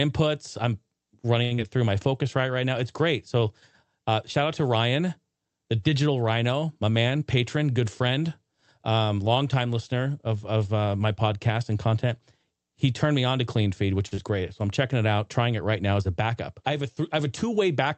inputs. I'm running it through my Focusrite right now. It's great. So, uh, shout out to Ryan, the digital rhino, my man, patron, good friend um, longtime listener of of uh, my podcast and content. He turned me on to Clean Feed, which is great. So I'm checking it out, trying it right now as a backup. I have a th- I have a two way backup